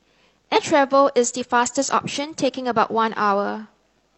travel is the fastest option taking about one hour